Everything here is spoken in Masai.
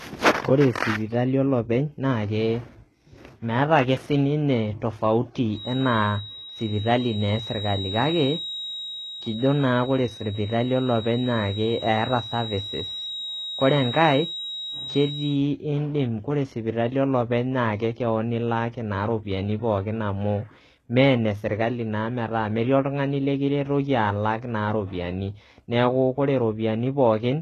ore sipitali olopeny naa ke meeta ake sininye[cs tofauti anaa sipitali naa e sirkali kake kijo naa ore sipitali olopeny naa eeta services ore enkae ketii indim ,ore sipitali olopeny naa kekewon naa ilaaki naa iropyiani pookin amu mme ene sirkali naa metaa metii oltungani likiretoki alak naa iropiyiani neku ore iropiyiani pookin